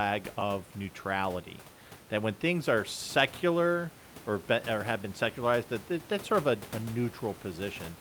flag of neutrality. That when things are secular or be, or have been secularized, that, that's sort of a, a neutral position,